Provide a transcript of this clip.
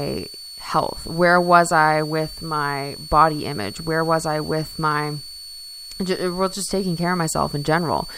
health? Where was I with my body image? Where was I with my well, just taking care of myself in general.